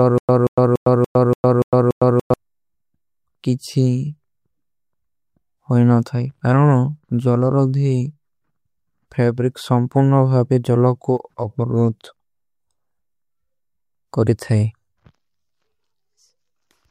କିଛୀ ହୋଈ। ନା ଥାଈ ବାରଣ ଜଲା ରୋଧୀ ଫୈବ୍ରିକ ସଂପୁର୍ଣ ଭାଵେ। ଜଲା କୋ ଅପରୋଧ କରୀ ଥାଈ